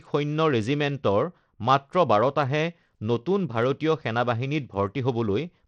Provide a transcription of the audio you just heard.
সৈন্য ৰেজিমেণ্টৰ মাত্ৰ বাৰটাহে নতুন ভাৰতীয় সেনাবাহিনীত ভৰ্তি হ'বলৈ